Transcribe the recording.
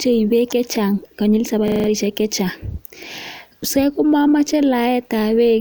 ilaa beek chechang. Simochome laet ab beek